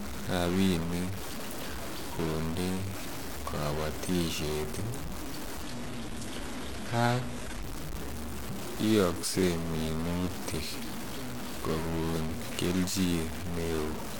rabinik konde kobotishet ii ak iogse minutik kogon kelchin ne oo